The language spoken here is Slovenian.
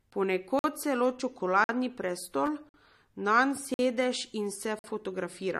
Ponekod celo čokoladni prestol, nanj sedeš in se fotografiraš.